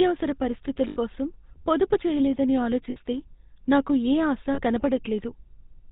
అత్యవసర పరిస్థితులకోసం పొదుపు చేయలేదని ఆలోచిస్తే నాకు యే ఆశా కనపడట్లేదు.